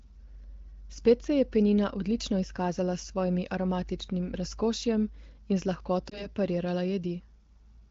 Spet se je penina odlično izkazala s svojim aromatičnim razkošjem in z lahkoto je parirala jedi.